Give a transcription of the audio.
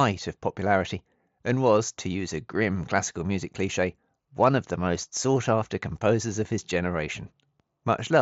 height of popularity and was, to use a grim classical music cliche, one of the most sought after composers of his generation. Much